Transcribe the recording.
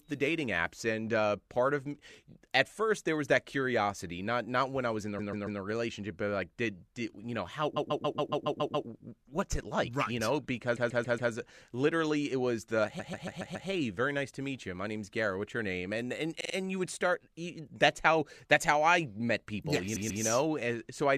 the dating apps and uh, part of at first there was that curiosity not not when I was in the relationship but like did, did you know how what's it like right. you know because literally it was the hey very nice to meet you my name's Gary what's your name and and and you would start that's how that's how I met people yes. you know and eh, so I